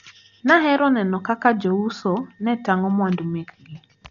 Nahero neno kaka jouso ne tang`o mwandu mekgi.